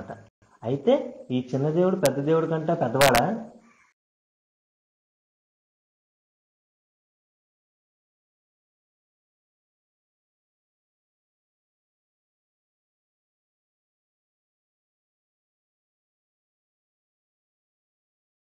అయితే ఈ చిన్న దేవుడు పెద్ద దేవుడి కంటే పెద్దవాడా